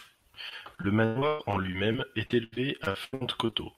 Le manoir en lui-même est élevé à flanc de coteau,